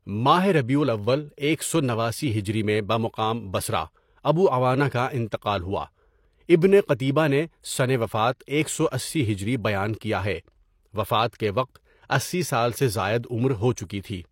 ماہ ربیع الاول ایک سو نواسی ہجری میں بمقام بصرہ ابو عوانہ کا انتقال ہوا ابن قتیبہ نے سنِ وفات ایک سو اسی ہجری بیان کیا ہے وفات کے وقت ۸۰ سال سے زائد عمر ہوچکی تھی.